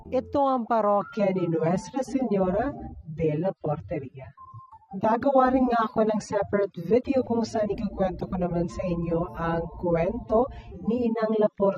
Ito ang parokya ni Nuestra Senora de la Porteria. Gagawa rin nga ako ng separate video kung saan ikukwento ko naman sa inyo ang kwento ni Inang